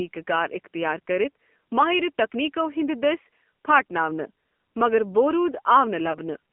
طریقہٕ کار اِختِیار کٔرِتھ مٲہر تکنیٖکو ہِنٛدِ دٔسۍ پھاٹناونہٕ ، مگر بوروُد آو نہٕ لبنہٕ ۔